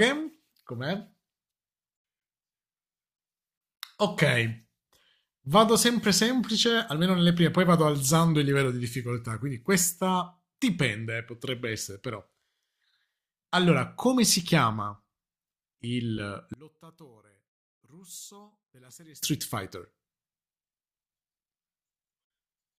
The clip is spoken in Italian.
videogame, com'è? Ok. Vado sempre semplice, almeno nelle prime, poi vado alzando il livello di difficoltà, quindi questa dipende, potrebbe essere, però. Allora, come si chiama il lottatore russo della serie Street Fighter?